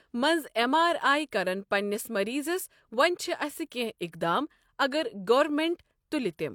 منٛز M R I کرن پننِس مٔریضس وۄنۍ چھِ اسہِ کینٛہہ ایٚقدام اگر گورمینٛٹ تُلہِ تِم۔